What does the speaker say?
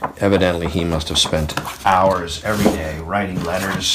evidently he must have spent hours every day writing letters.